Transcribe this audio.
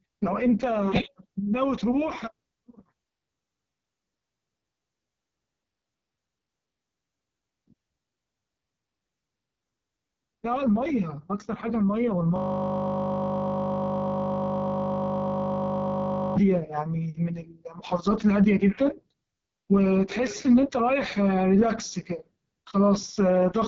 لو انت ناوي تروح لا الميه اكتر حاجه الميه والمنظر هاديه يعني من المحافظات الهاديه جدا وتحس إن أنت رايح آه، ريلاكس كده خلاص آه، ضغط